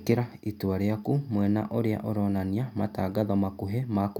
Īkĩra itua rĩaku mwena ũria uronania matangatho makũhĩ ma